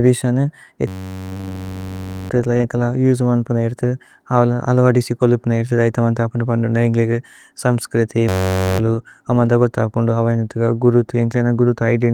Tradition ഏന്ഗ്ലേന യുജുമന്പുന ഇര്ഥു അലവദിസി। കോലുപുന ഇര്ഥു ദൈഥമന്ഥ അപുന്ദു പന്ദുന്ദ। ഏന്ഗ്ലേനേഗ സമ്സ്ക്രിതി മൌലഗലു അമന്ദ ഗോഥ അപുന്ദു। അവൈനുഥ ഗുരുഥു ഏന്ഗ്ലേന ഗുരുഥു